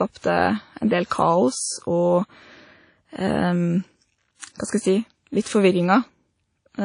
skapte en del kaos og, hva skal jeg si, litt forvirringer